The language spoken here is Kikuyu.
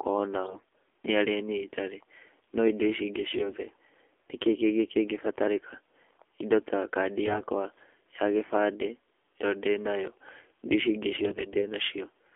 gũkorwo nao, nĩarĩa niĩ itarĩ. No indo icio ingĩ ciothe nĩkĩĩ kĩngĩbatarĩka? Indo ta kandi yakwa ya gĩbandĩ, ĩyo ndĩnayo. Indo icio ingĩ ciothe ndĩnacio.